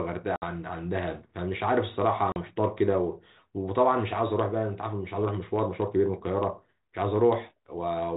الغردقه عن عن دهب فمش عارف الصراحه محتار كده و... وطبعا مش عاوز اروح بقى انت عارف مش عاوز اروح مشوار مشوار كبير من القاهره مش عاوز اروح و... وارجع